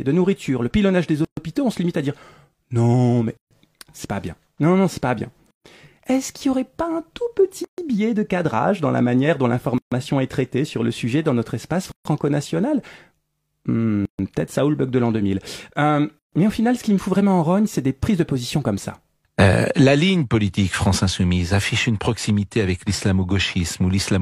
de nourriture, le pilonnage des hôpitaux, on se limite à dire non, mais c'est pas bien. Non, non, c'est pas bien est-ce qu'il n'y aurait pas un tout petit biais de cadrage dans la manière dont l'information est traitée sur le sujet dans notre espace franco-national hmm, Peut-être ça ou le bug de l'an 2000. Euh, mais au final, ce qui me fout vraiment en rogne, c'est des prises de position comme ça. Euh, la ligne politique France Insoumise affiche une proximité avec l'islamo-gauchisme ou